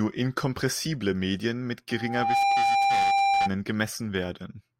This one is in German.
Nur inkompressible Medien mit geringer Viskosität können gemessen werden.